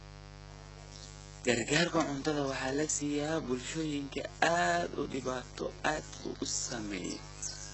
Gargaarka cuntada waxaa la siiyaa bulshooyinka ay dhibaatadu aadka u saameysay.